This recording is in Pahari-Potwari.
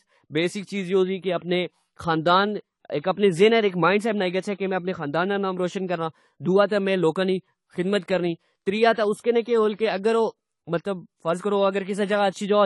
بیسک چیز یو ہوسی کہ اپنے خاندان اک اپنے ذہنہچ مائنڈ سیٹ بنائی گچھہ کہ میں اپنے خاندان نا نام روشن کرنا دؤا تہ میں لوکاں نی خدمت کرنی تریا اس نے کول ہول مطلب کہ اگر او فرض کرو کسہ اچھی جگہ